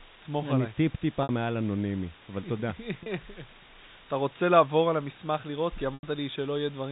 תסמוך עליי. אני טיפ-טיפה מעל אנונימי, אבל תודה. אתה רוצה לעבור על המסמך לראות, כי אמרת לי שלא יהיה דברים